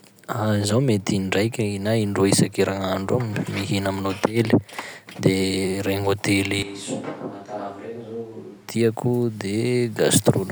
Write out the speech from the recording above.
Zaho mety indraiky na indroa isan-kerignandro eo mihina amin'ny hôtely, de regny hôtely soupe Tamatave regny zao tiako, de gastronomie